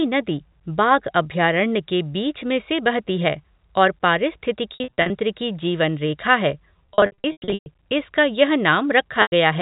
नदी बाघ अभयारण्य के बीच में से बहती है और पारिस्थितिकी तंत्र की जीवन रेखा है और इसलिए इसका यह नाम रखा गया